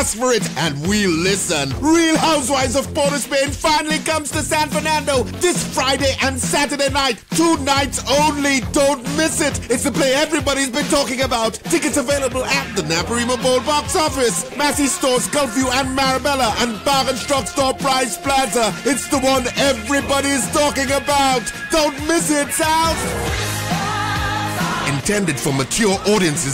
for it and we listen. Real Housewives of Port of Spain finally comes to San Fernando this Friday and Saturday night. Two nights only. Don't miss it. It's the play everybody's been talking about. Tickets available at the Naparima Bowl box office, Massy Stores, Gulfview and Marabella, and Bargain Struck Store Price Plaza. It's the one everybody's talking about. Don't miss it, South! Intended for mature audiences